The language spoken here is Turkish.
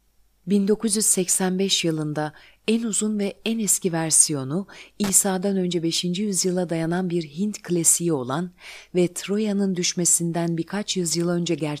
1985 yılında en uzun ve en eski versiyonu İsa'dan önce 5. yüzyıla dayanan bir Hint klasiği olan ve Troya'nın düşmesinden birkaç yüzyıl önce